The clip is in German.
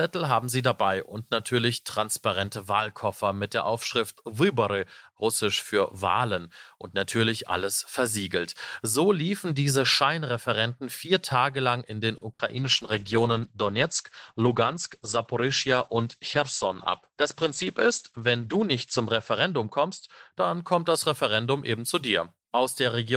haben sie dabei und natürlich transparente Wahlkoffer mit der Aufschrift Wybory, russisch für Wahlen und natürlich alles versiegelt. So liefen diese Scheinreferenten vier Tage lang in den ukrainischen Regionen Donetsk, Lugansk, Saporischja und Cherson ab. Das Prinzip ist, wenn du nicht zum Referendum kommst, dann kommt das Referendum eben zu dir. Aus der Region